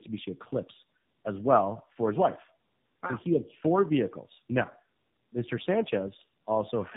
Mitsubishi Eclipse as well for his wife. Wow. So he had four vehicles. Now, Mr. Sanchez also